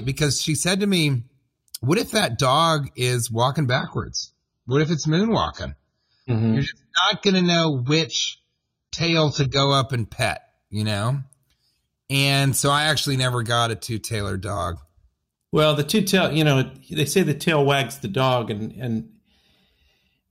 because she said to me, what if that dog is walking backwards? What if it's moonwalking? Mm-hmm. You're just not going to know which tail to go up and pet, you know? And so I actually never got a two tailed dog. Well, the two tail, you know, they say the tail wags the dog, and and